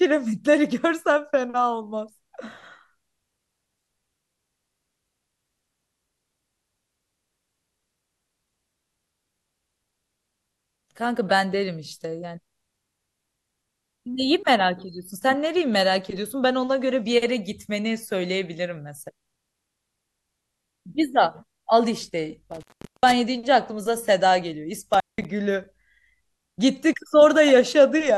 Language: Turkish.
piramitleri görsen fena olmaz. Kanka ben derim işte yani. Neyi merak ediyorsun? Sen nereyi merak ediyorsun? Ben ona göre bir yere gitmeni söyleyebilirim mesela. Pizza. Al işte İspanya deyince aklımıza Seda geliyor. İspanya gülü. Gitti kız orada yaşadı